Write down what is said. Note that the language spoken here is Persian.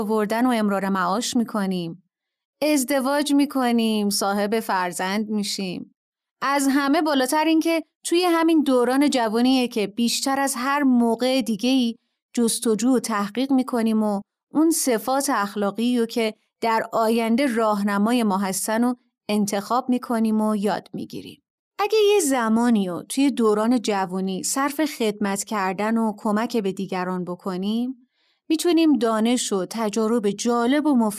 آوردن و امرار معاش میکنیم. ازدواج میکنیم. صاحب فرزند میشیم. از همه بالاتر اینکه توی همین دوران جوانیه که بیشتر از هر موقع دیگه جستجو و تحقیق میکنیم و اون صفات اخلاقی رو که در آینده راهنمای ما هستن و انتخاب میکنیم و یاد میگیریم. اگه یه زمانی و توی دوران جوانی صرف خدمت کردن و کمک به دیگران بکنیم میتونیم دانش و تجارب جالب و